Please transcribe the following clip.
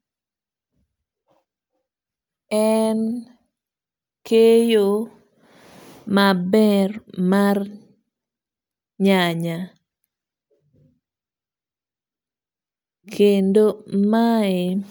en keyo maber mar nyanya. Kendo mae